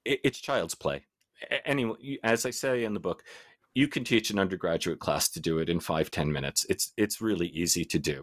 it, it's child's play. A- anyway, as I say in the book, you can teach an undergraduate class to do it in five ten minutes. It's, it's really easy to do.